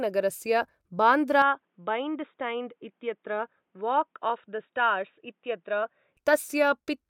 मुम्बईनगरस्य बान्द्रा बैण्ड्स्टैण्ड् इत्यत्र walk of the stars इत्यत्र तस्य